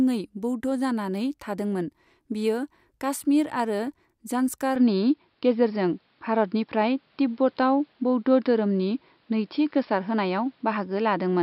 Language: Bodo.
बौद्ध जानानै थादोंमोन, बियो काश्मीर आरो जान्सकारनि गेजेरजों भारतनिफ्राय तिब्बताव बौद्ध धोरमनि नैथि गोसारहोनायाव बाहागो लादोंमोन।